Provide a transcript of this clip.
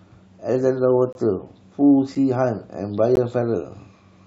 Alexander Wolter Foo Chee Han and Brian Farrell